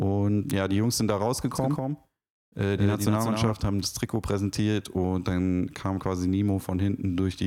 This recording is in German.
Und ja, die Jungs sind da rausgekommen. Äh, die Nationalmannschaft haben das Trikot präsentiert und dann kam quasi Nimo von hinten durch die